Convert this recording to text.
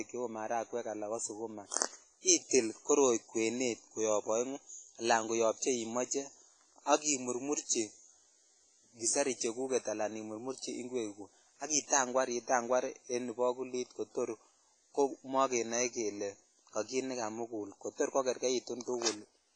cheu marangwekala ko sukuma itil koroi kwenet koyob oengu ala koyob cheimocheak imurmurchi kiseri cheguget alaimurmurchi ingwek gungak itakwar itakwar en ibakulittor komokenoe kele kakit ne kamugul kotor kokerket tugulinam